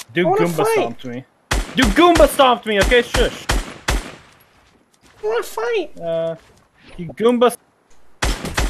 Dude, dude Goomba fight. stomped me. Dude, Goomba stomped me. Okay, shush. I want to fight. Uh, you Goomba.